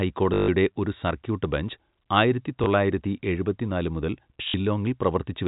ഹൈക്കോടതിയുടെ ഒരു circuit bench ആയിരത്തി തൊള്ളായിരത്തി എഴുപത്തിനാല് മുതൽ ഷില്ലോങ്ങിൽ പ്രവൃത്തിച്ചു